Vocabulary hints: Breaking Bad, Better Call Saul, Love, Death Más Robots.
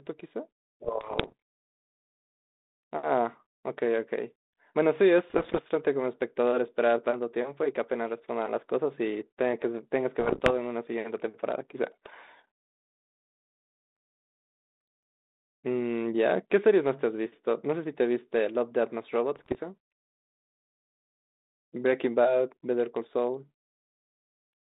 quizá? O... Ah, ok, ok. Bueno, sí, es, es frustrante como espectador esperar tanto tiempo y que apenas respondan las cosas y tenga que, tengas que ver todo en una siguiente temporada quizá. Mm, ya, ¿Qué series más te has visto? No sé si te viste Love, Death Más Robots quizá. Breaking Bad, Better Call Saul.